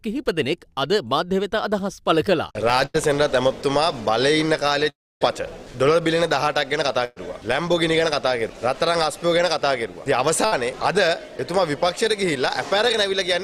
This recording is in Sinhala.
කිහිප දෙනෙක් අද මාධ්‍ය වෙත අදහස් පළ කළා. රාජිත සේනාරත් ඇමතුමා බලේ ඉන්න කාලෙත් පච. ඩොලර් බිලියන 18ක් ගැන කතා කෙරුවා. ලැම්බෝගිනි ගැන කතා කෙරුවා. රත්තරන් අස්පියෝ ගැන කතා කෙරුවා. ඉතින් අවසානයේ අද එතුමා විපක්ෂයට ගිහිල්ලා අපෑරගෙන ඇවිල්ලා කියන්නේ